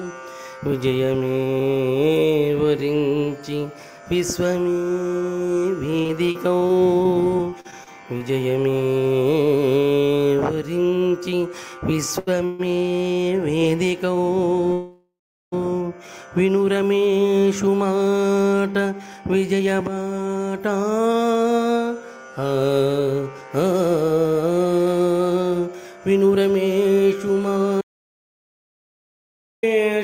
విజయమే వరించి విశ్వమే వేదికో విజయమే వరించి విశ్వమే వేదికౌ వినురమేషు మాట విజయబాట వినురమేషు మాట వినురమేషు